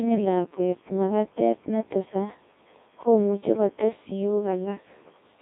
lakwet magatet ne tesat, komuche kotes siyok alak.